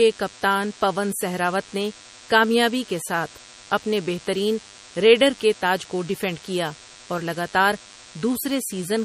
کے کپتان پون سہراوت نے کامیابی کے ساتھ اپنے بہترین ریڈر کے تاج کو ٖڈیفینڈ کیا اور لگاتار دوسرے سیزن